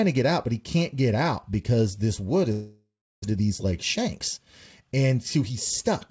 to get out, but he can't get out because this wood is into these like shanks. And so he's stuck.